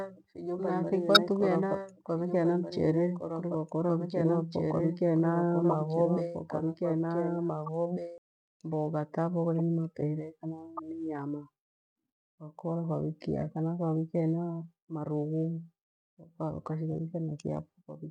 Nathi kwatumia hena vijo mbalimbali hena ikora kwai kia hena mchere, kole kwa kira mchere wafo kwa ukia hena maghobe, kana kwavikia hena mbogha tufo kole ni mapere kana nyama kwakora kwavikia kana marughu, ukasigha inkia nathi kwavikia